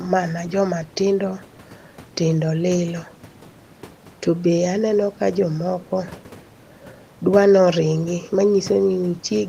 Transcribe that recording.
mana jomatindo tindo lilo. Tobe aneno ka jomoko dwanoringi. Manyisoni ntie